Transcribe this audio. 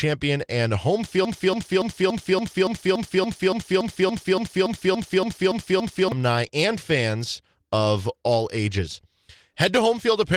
champion, and Home Field alumni and fans of all ages. Head to